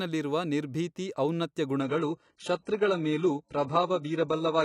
ನಿರ್ಭೀತಿ ಔನ್ನತ್ಯಗುಣಗಳು ಶತೃಗಳ ಮೇಲೂ ಪ್ರಭಾವ ಬೀರಬಲ್ಲವಾಗಿವೆ